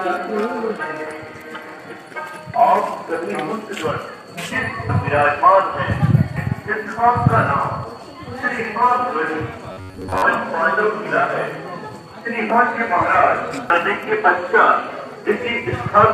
ईश्वर जिस विराजमान है स्थान का नाम श्री हनुमान ध्वज पांडव किला है श्री हनुमान जी महाराज के पश्चात इसी स्थान